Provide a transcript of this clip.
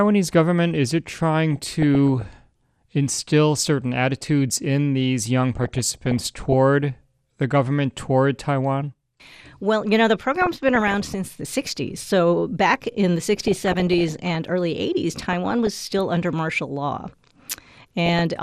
Taiwanese government is it trying to instill certain attitudes in these young participants toward the government toward Taiwan? Well, you know, the program's been around since the 60s. So back in the 60s, 70s, and early 80s, Taiwan was still under martial law. And